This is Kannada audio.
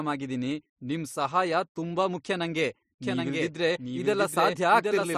ಆರಾಮಾಗಿದೀನಿ. ನಿಮ್ ಸಹಾಯ ತುಂಬಾ ಮುಖ್ಯ ನಂಗೆ. ನೀವಿಲ್ದಿದ್ರೆ ಇದೆಲ್ಲ ಸಾಧ್ಯ ಆಗ್ತಿರ್ಲಿಲ್ಲ.